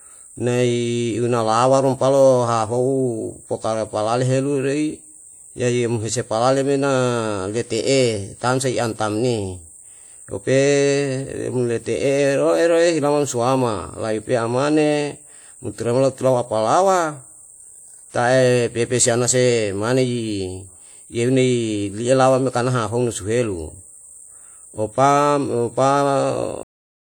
nai unalawa rompalo hahou pokal epalale helu rei jadi umhise palale me na lete'e tam sa i an tamni opere mulete'e roe roe ilama suama, lai pe amane umtilama tilau apalawa ta'e pepesi anase mane'i iyeuna lia lawa me karna hahong nusuhelu. Opam opao